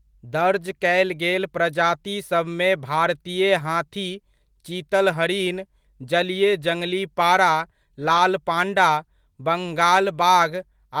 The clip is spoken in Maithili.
दर्ज कयल गेल प्रजातिसभमे भारतीय हाथी, चीतल हरिन, जलीय जङली पाड़ा, लाल पांडा, बङाल बाघ आ